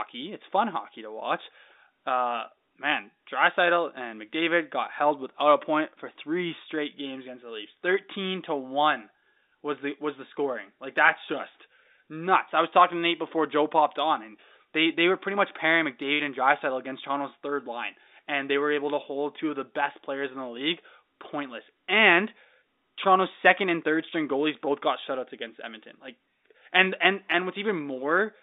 It's fun hockey to watch. Uh, man, Draisaitl and McDavid got held without a point for three straight games against the Leafs. Thirteen to one was the was the scoring. Like that's just nuts. I was talking to Nate before Joe popped on, and they they were pretty much pairing McDavid and Draisaitl against Toronto's third line, and they were able to hold two of the best players in the league pointless. And Toronto's second and third string goalies both got shutouts against Edmonton. Like, and and and what's even more